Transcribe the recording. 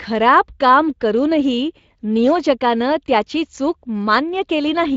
खराब काम करूनही नियोजकानं त्याची चूक मान्य केली नाही.